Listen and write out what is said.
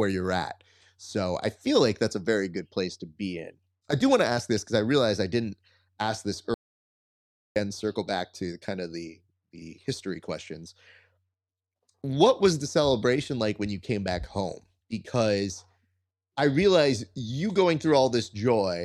where you're at. So I feel like that's a very good place to be in. I do want to ask this because I realized I didn't ask this again circle back to kind of the the history questions. What was the celebration like when you came back home? Because I realize you going through all this joy,